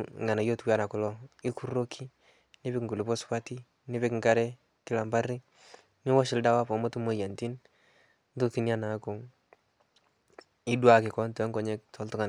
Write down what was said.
lghanayo otuwana kulo ikuroki nipik nkulipo supati nipik nkare kila mpari niwosh ldawa poomotum moyanitin ntoki inia naaku iduaki koon te nkonyek toltungana